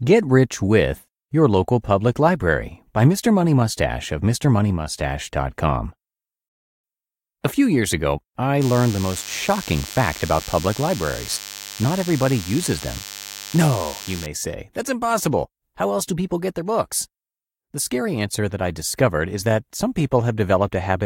Get Rich With Your Local Public Library by Mr. Money Mustache of MrMoneyMustache.com. A few years ago, I learned the most shocking fact about public libraries. Not everybody uses them. No, you may say, that's impossible. How else do people get their books? The scary answer that I discovered is that some people have developed a habit